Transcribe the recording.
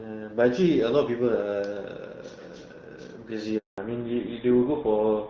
ya but actually a lot of people uh basically I mean they they will go for